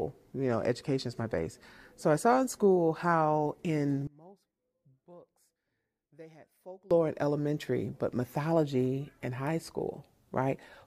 you know, education is my base. So I saw in school how in most books they had folklore in elementary, but mythology in high school, right?